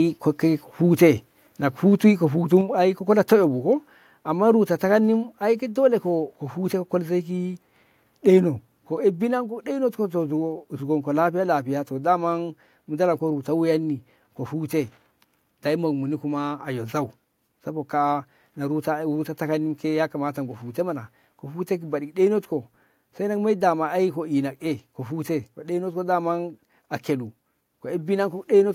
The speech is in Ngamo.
kake hute naka hutu ka hutu ai ka kola to'o bu zugonko lahiya lahiya to daman mu dolanko reta wuyanni ka hute Deyi mok muni kuma a yo zau sabo kaa'a ni ruta ke ruta takanni yakamata ngo hute mana ka hutek baɗik ɗeinot ko saina moi dama ai ka inat e ka hutet ko daman a kelu ka aii binat ko ka ɗeino